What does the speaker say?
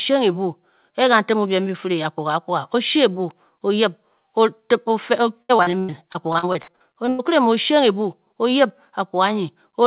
sheng ebu e kantik mu biem bi fire akpuga akpuga o she ebu o yip, o tip, ofe. o kye wan emen akpuga nwed, oned okire mu oshe ebu o yip akpuga anyi o